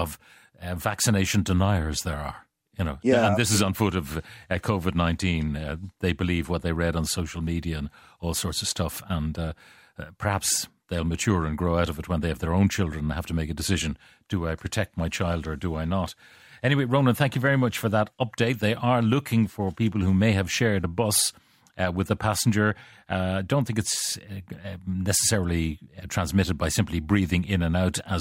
of uh, vaccination deniers there are. You know, yeah, and this is on foot of uh, COVID nineteen. Uh, they believe what they read on social media and all sorts of stuff, and uh, perhaps they'll mature and grow out of it when they have their own children and have to make a decision: do I protect my child or do I not? Anyway, Ronan, thank you very much for that update. They are looking for people who may have shared a bus. Uh, with the passenger. Uh, don't think it's uh, uh necessarily uh, transmitted by simply breathing in and out as